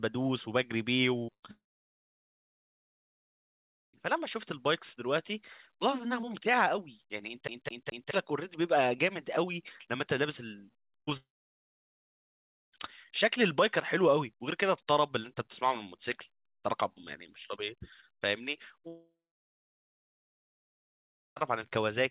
بدوس وبجري بيه فلما شفت البايكس دلوقتي ملاحظ انها ممتعه قوي يعني انت شكلك اوريدي بيبقى جامد قوي لما انت لابس الخوذه شكل البايكر حلو قوي وغير كده الطرب اللي انت بتسمعه من الموتوسيكل ده رقم يعني مش طبيعي فاهمني تعرف عن الكوازاكي